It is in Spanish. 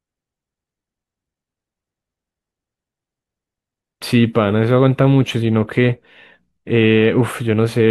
Sí, pa, no se aguanta mucho, sino que, eh, uff, yo no sé,